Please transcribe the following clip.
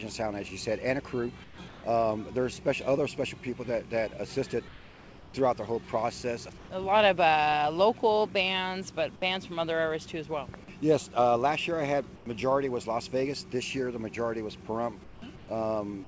and sound, as you said, and a crew. Um, there's special other special people that, that assisted throughout the whole process. A lot of uh, local bands, but bands from other areas too as well. Yes, uh, last year I had majority was Las Vegas. This year the majority was Pahrump, mm-hmm. um,